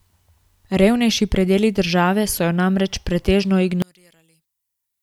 Revnejši predeli države so jo namreč pretežno ignorirali.